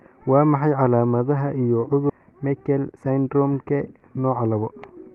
Waa maxay calaamadaha iyo calaamadaha cudurka Meckel syndromke nooca laabo?